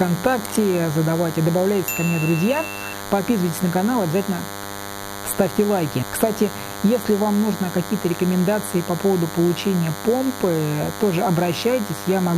ВКонтакте, задавайте, добавляйтесь ко мне, друзья, подписывайтесь на канал, обязательно ставьте лайки. Кстати, если вам нужно какие-то рекомендации по поводу получения помпы, тоже обращайтесь, я могу